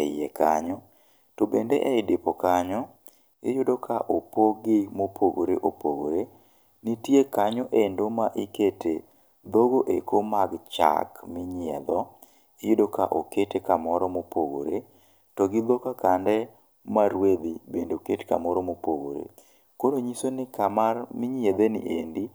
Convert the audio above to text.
ie kanyo. To bende ei dipo kanyo, iyudo ka opog gi mopogore opogore. Nitie kanyo endo ma ikete dhogo eko mag chak minyiendo, iyudo ka okete kamoro mopogore to gi dhogka kande ma rwedhi bende oket kamoro mopogore. Koro nyiso ni kama inyiedhe ni endi,